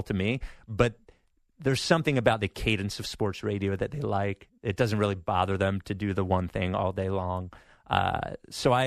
to me, but there's something about the cadence of sports radio that they like. It doesn't really bother them to do the one thing all day long. Uh, so